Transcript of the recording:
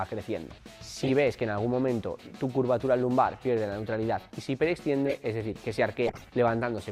va creciendo. Si ves que en algún momento tu curvatura lumbar pierde la neutralidad y se hiper-extiende, es decir, que se arquea levantándose